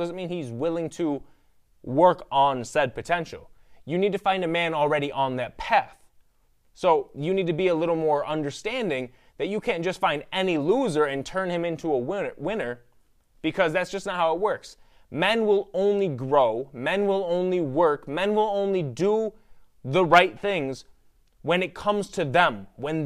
doesn't mean he's willing to work on said potential you need to find a man already on that path. So you need to be a little more understanding that you can't just find any loser and turn him into a winner, winner because that's just not how it works. Men will only grow, men will only work, men will only do the right things when it comes to them, when